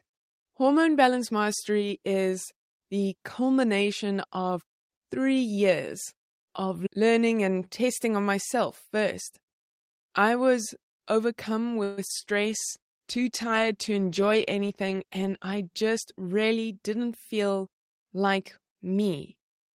Hormone Balance Mastery is the culmination of three years of learning and testing on myself first. I was overcome with stress too tired to enjoy anything, and I just really didn't feel like me